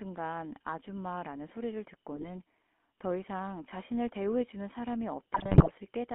순간 아줌마라는 소리를 듣고는 더 이상 자신을 대우해주는 사람이 없다는 것을